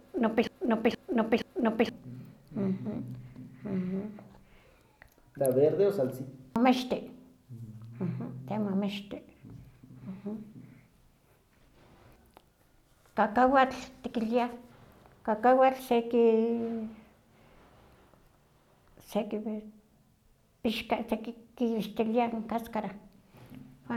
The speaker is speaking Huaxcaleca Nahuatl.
omexti, kemah omexti, kakahuatl tikiliah kakahual seki sekipixka sekikixtilia n cáscara wan